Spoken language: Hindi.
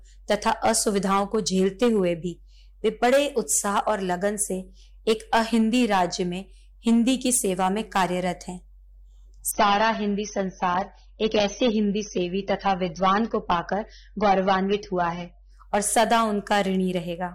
तथा असुविधाओं को झेलते हुए भी वे बड़े उत्साह और लगन से एक अहिंदी राज्य में हिंदी की सेवा में कार्यरत हैं सारा हिंदी संसार एक ऐसे हिंदी सेवी तथा विद्वान को पाकर गौरवान्वित हुआ है और सदा उनका ऋणी रहेगा